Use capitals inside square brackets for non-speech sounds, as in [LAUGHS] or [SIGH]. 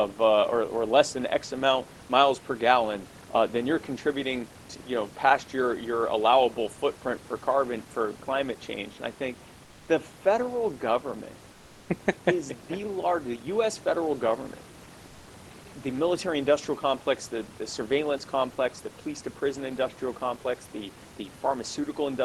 of uh, or, or less than x amount miles per gallon uh, then you're contributing to, you know past your your allowable footprint for carbon for climate change and i think the federal government is [LAUGHS] the large the us federal government the military industrial complex, the, the surveillance complex, the police to prison industrial complex, the, the pharmaceutical